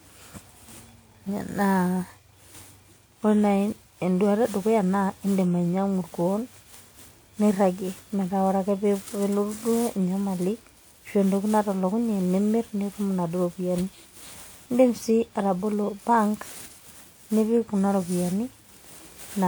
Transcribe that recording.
naa ore nai eduata edukuya, naa idim ainyang'u irkuon, nirragie. Metaa ore ake pelotu duo enyamali, ashu entoki natolokunye, nimir, nitum inaduo ropiyaiani. Idim si atabolo bank, nipik kuna ropiyaiani. Na